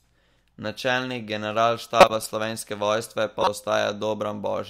Načelnik Generalštaba Slovenske vojske pa ostaja Dobran